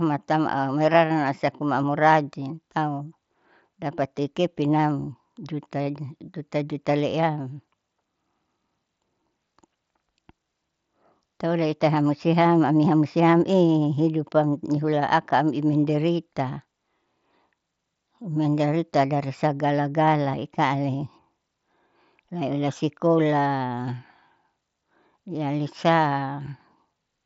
ramhatam au mairaran asiakuma aurajin au dapatikepinam juta juta leeyam tore itahamusiam hamusiam eeh hidupam nihula aka am menderita, menderita dari sagala gala ikaali laula sikola yialisa.